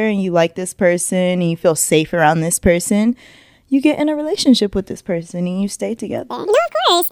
and you like this person and you feel safe around this person, you get in a relationship with this person and you stay together. No, of course.